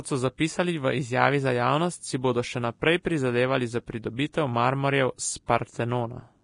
Kot so zapisali v izjavi za javnost, si bodo še naprej prizadevali za pridobitev marmorjev s Partenona.